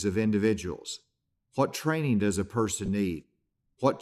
of individuals. What training does a person need? What